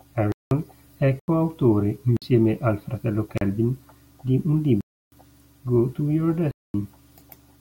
Harrison è coautore, insieme al fratello Calvin, di un libro, "Go to Your Destiny".